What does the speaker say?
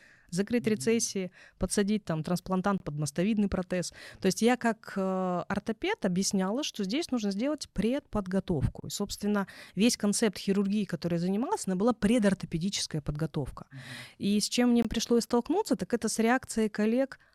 закрыть рецессии, подсадить там трансплантант под мостовидный протез. То есть я как э, ортопед объясняла, что здесь нужно сделать предподготовку. И, собственно, весь концепт хирургии, которой я занималась, она была предортопедическая подготовка. И с чем мне пришлось столкнуться, так это с реакцией коллег,